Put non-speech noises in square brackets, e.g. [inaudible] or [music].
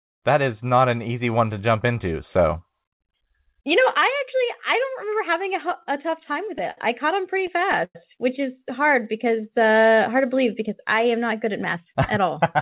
That is not an easy one to jump into. So you know, I actually I don't remember having a, a, tough time with it. I caught on pretty fast, which is hard because uh hard to believe because I am not good at math at all. [laughs]